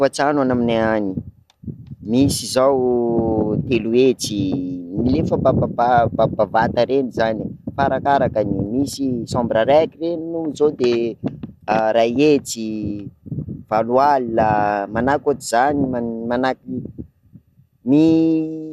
hofa-trano any aminay any, misy zao telo hetsy, roa hetsy efa le bavabavata reny, fa arakaraka, misy chambre araiky iny zao de ray hetsy, valo alina, manahaky ohatr'izany, manahaky,